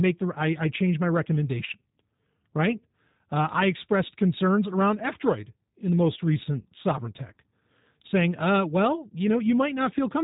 make the I, I change my recommendation. Right? Uh, I expressed concerns around F-Droid in the most recent Sovereign Tech, saying, uh, well, you know, you might not feel